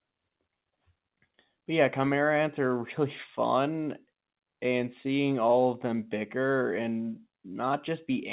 But yeah, Chimera ants are really fun, and seeing all of them bicker and not just be